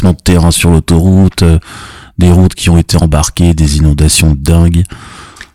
de terrain sur l'autoroute, des routes qui ont été embarquées, des inondations de